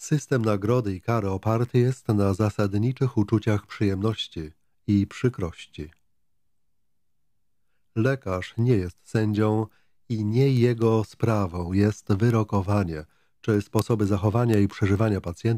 System nagrody i kary oparty jest na zasadniczych uczuciach przyjemności i przykrości. Lekarz nie jest sędzią, i nie jego sprawą jest wyrokowanie, czy sposoby zachowania i przeżywania pacjenta